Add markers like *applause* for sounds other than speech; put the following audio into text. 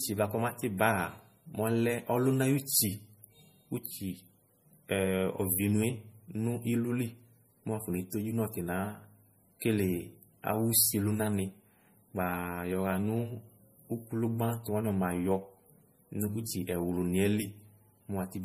itsie bvakʋ ɔmati baa mɔlɛ dʋna ayʋtsi *hesitation* ɔviwe nʋ iloli nowoƒɔne todzi nɔtsi nakele awʋsi lunani kpa yɔxa nʋ okʋlʋ gbɔatɔ wani ɔmayɔ nʋ ʋtsi ɛwlʋniɛ li mʋ watibe